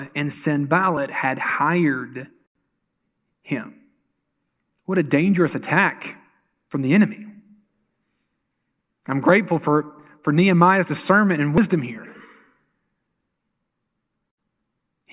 and Sanballat had hired him. What a dangerous attack from the enemy. I'm grateful for, for Nehemiah's discernment and wisdom here. He